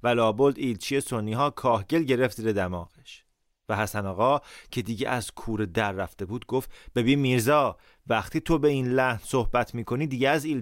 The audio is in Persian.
و لابد ایلچی سنی ها کاهگل گرفت زیر دماغش و حسن آقا که دیگه از کور در رفته بود گفت ببین میرزا وقتی تو به این لحن صحبت میکنی دیگه از